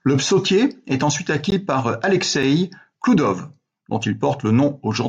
Le psautier est ensuite acquis par Alexeï Khloudov, dont il porte le nom